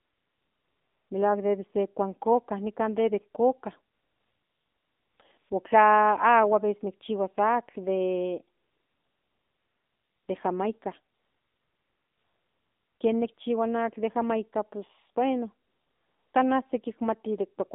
melahuak se kua in coca nikadeben in coca intla agua aveces nikchihua atl de jamaica kienin chihua in tl de jamaica pues bueno kana se kakalazha